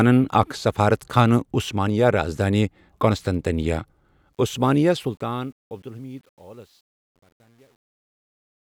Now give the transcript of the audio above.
اكھ سفارت خانہٕ عثمانیہ رازدٲنہِ كانسٹینٹِنوپل عشمانیہ سُلطان عبدالحمید اولس برطانوی ایسٹ انڈیا کمپنی